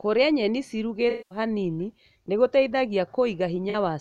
Kũrĩa nyeni cĩrũgĩtuo hanini nĩ gũteithagia kũga hinya